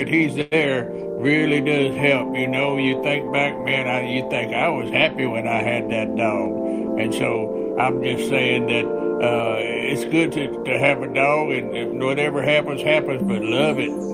that he's there really does help. You know, you think back, man, I, you think I was happy when I had that dog. And so I'm just saying that uh, it's good to, to have a dog and whatever happens, happens, but love it.